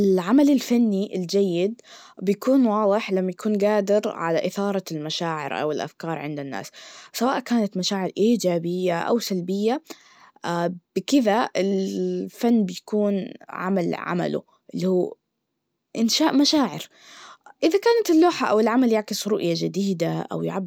العمل الفني الجيد, بيكون واضح لما بيكون جادر على إثارة المشاعر أو الأفكار عند الناس, سواء كانت مشاعر إيجابية, أو سلبية, بكذا الفن بيكون عمل عمله, اللي هو إنشاء مشاعر, إذا كانت اللوحة أو العمل يعكس رؤية جديدة, أو يعبر